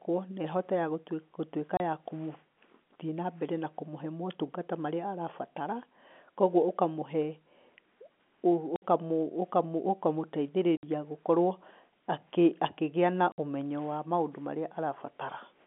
na ĩhote yagũtu, gũtuĩka ya kũmũ, gũthiĩ na mbere na kũmũhe motungata marĩa arabatara, kogwo ũkamũhe, ũkamũ, ũkamũ, ũkamũteithĩrĩria gũkorwo akĩ, akĩgĩa na ũmenyo wa maũndũ marĩa arabatara.